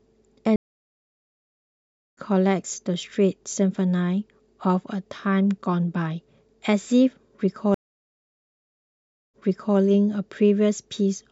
and recollects the street symphony of a time gone by as if recalling a precious piece